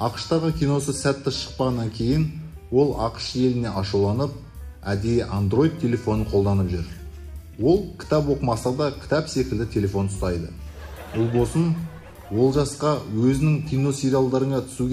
ақштағы киносы сәтті шықпағаннан кейін ол ақш еліне ашуланып әдейі андроид телефонын қолданып жүр ол кітап оқымаса да кітап секілді телефон ұстайды ол жасқа өзінің кино сериалдарыңа түсуге